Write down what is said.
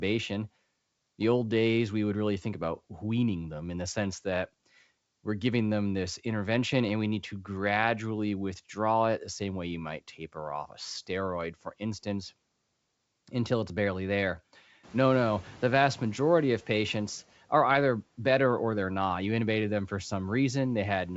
extubation. The old days, we would really think about weaning them in the sense that we're giving them this intervention and we need to gradually withdraw it, the same way you might taper off a steroid, for instance, until it's barely there. No, no. The vast majority of patients are either better or they're not. You intubated them for some reason. They had